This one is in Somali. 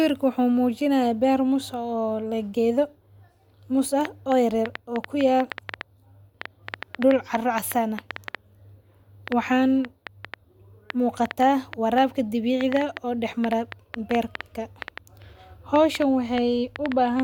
Sawirka wuxu mujinaya beer moos oo geedo moos ah oo yaryar oo kuyala duul cara casaan aah. Waxaan mugata warabka dabiciga oo daxmara beerka. Hawsahan waxay ubahantahy